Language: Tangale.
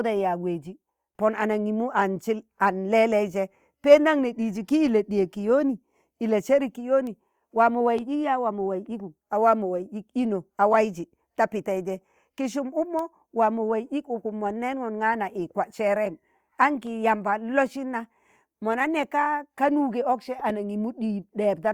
mụdai yạag weji pọn anaṇgimu an sil an lẹ lẹi sẹ, pẹndaṇ ne ɗizzi ki ile ɗiye ki yooni, ile seri ki yooni waa mọ waiz ik yaa waa mọ waiz igum? a waa mo waiz ig ino a waizi ta pitaije ki sum ụkmọ waa mọ waiz ik ụkụm mọn neengọn ṇga na i kwad serem aṇki yamba losin na mọ na nẹka kan wuge ọksẹ anaṇgimu ɗib-ɗẹeb danọ,